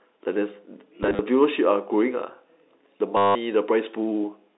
like the like the viewership are going up the money the price pool